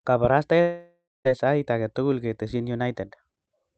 kaparastaet sait agetugul ketesyin united.